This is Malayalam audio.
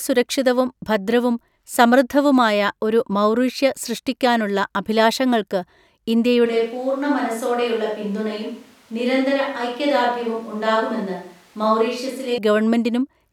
സുരക്ഷിതവും, ഭദ്രവും, സമൃദ്ധവുമായ ഒരു മൗറീഷ്യ സൃഷ്ടിക്കാനുള്ള അഭിലാഷങ്ങൾക്ക് ഇന്ത്യയുടെ പൂർണ്ണ മനസ്സോടെയുള്ള പിന്തുണയും, നിരന്തര ഐക്യദാർഢ്യവും ഉണ്ടാകുമെന്ന് മൗറീഷ്യസിലെ ഗവണ്മെന്റിനും,